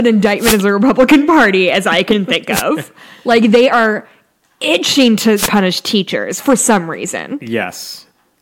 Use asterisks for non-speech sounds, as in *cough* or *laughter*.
an indictment as a Republican Party as I can think of. *laughs* like they are itching to punish teachers for some reason. Yes.